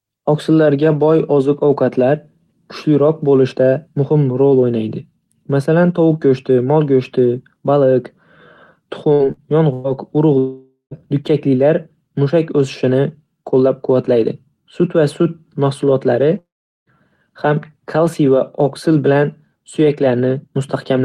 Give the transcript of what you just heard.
Oqsillarga boy oziq-ovqatlar kuchliroq bo'lishda muhim rol o'ynaydi. Masalan, tovuq go'shti, mol go'shti, baliq, tuxum, yong'oq, urug'lar dukkaklilar mushak o'sishini qo'llab-quvvatlaydi. Sut va sut mahsulotlari ham kalsiy va oqsil bilan suyaklarni mustahkamlaydi.